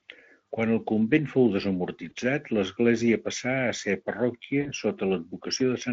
Quan el convent fou desamortitzat, l'església passà a ésser parròquia sota l'advocació de